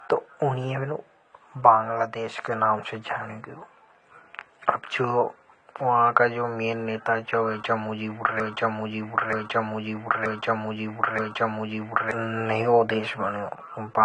तो ऊनी ये बांग्लादेश के नाव से जानियों गयो अब जो वहा का मैंन नेता चा वो था। उनकी नयौ देश बनियों। ऊ